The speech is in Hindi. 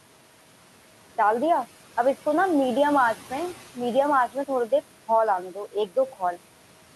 डाल दिया अब इसको ना मीडियम आंच में मीडियम आंच में थोड़ी देर खौल आने दो एक दो खौल